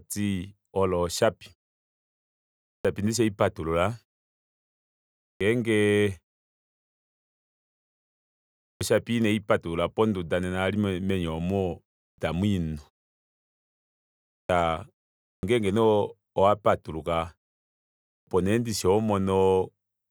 olo oshapi oshapi ndishi ohapatulula ngenge oshapi ina ipatulula ponduda nena eli meni omo itamuyi omunhu iyaa nongenge nee owapatuluka opo nee ndishi homono